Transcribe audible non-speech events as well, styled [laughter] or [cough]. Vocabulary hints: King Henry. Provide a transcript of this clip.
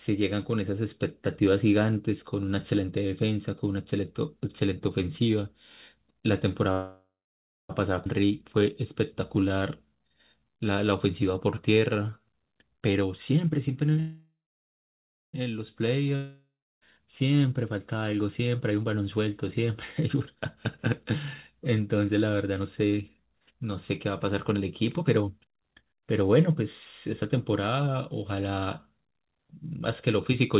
se llegan con esas expectativas gigantes, con una excelente defensa, con una excelente, excelente ofensiva. La temporada pasada Henry fue espectacular, la, la ofensiva por tierra. Pero siempre, siempre en, en los playoffs, siempre falta algo, siempre hay un balón suelto, siempre [laughs] hay una. Entonces, la verdad, no sé, no sé qué va a pasar con el equipo, pero, pero bueno, pues esta temporada, ojalá, más que lo físico,